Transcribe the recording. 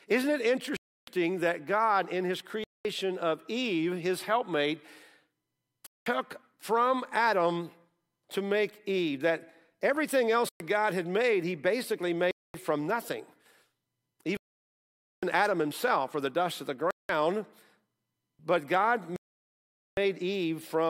Isn't it interesting that God, in his creation of Eve, his helpmate, took from Adam to make Eve? That everything else that God had made, he basically made from nothing. Even Adam himself, or the dust of the ground, but God made Eve from